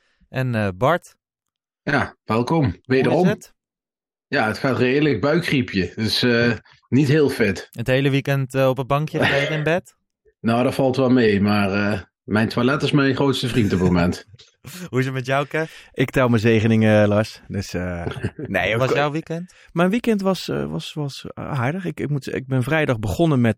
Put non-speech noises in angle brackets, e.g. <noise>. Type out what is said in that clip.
En eh, Bart. Ja, welkom, wederom. Het? Ja, het gaat redelijk, buikgriepje. Dus niet heel vet. Het hele weekend eh, op een bankje gelegen in bed? <laughs> nou, dat valt wel mee, maar mijn toilet is mijn grootste vriend op het moment. <laughs> <laughs> Hoe is het met jou, Kev? Ik tel mijn zegeningen, Lars. Dus, uh, <laughs> nee, was jouw weekend? Mijn weekend was, eh, was, was eh, aardig. Ik, ik, moet, ik ben vrijdag begonnen met,